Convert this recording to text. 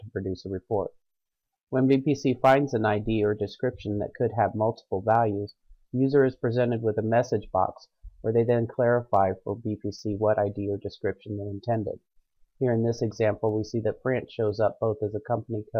to produce a report. When BPC finds an ID or description that could have multiple values, user is presented with a message box where they then clarify for BPC what ID or description they intended. Here in this example, we see that branch shows up both as a company